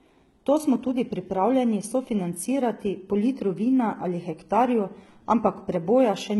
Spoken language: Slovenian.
To smo tudi pripravljeni sofinancirati po litru vina ali hektarju, ampak preboja še